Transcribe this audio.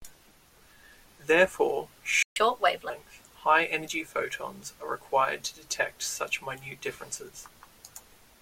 Therefore, short wavelength high energy photons are required to detect such minute differences.